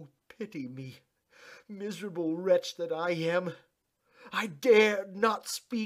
pity me, miserable wretch that I am. I dared not speak.